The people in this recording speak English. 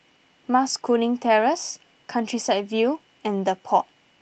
Mas Kuning Terrace Countryside View and the Pod